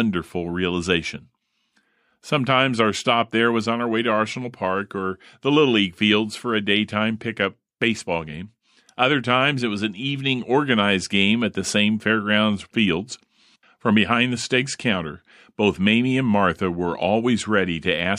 wonderful realization. Sometimes our stop there was on our way to Arsenal Park or the Little League fields for a daytime pickup baseball game. Other times it was an evening organized game at the same fairgrounds fields. From behind the Steggs counter, both Mamie and Martha were always ready to ask